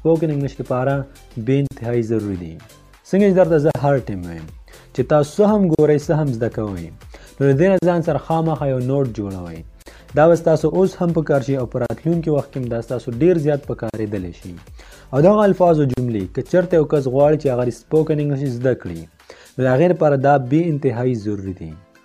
سپوکن انګلیش لپاره بې انتهایي ضروري دي څنګه چې درته زه هر ټیم وایم چې تاسو هم ګورئ څه هم زده کوئ نو د دې نه ځان سره خامخا یو نوټ جوړوئ دا به ستاسو اوس هم په کار شي او په راتلونکي وخت کې هم دا ستاسو ډیر زیات په کارېدلی شي او دغه الفاظ او جملې که چېرته یو کس غواړي چې هغه د سپوکن انګلیش زده کړي د هغې لپاره دا بې انتهایی ضروري دی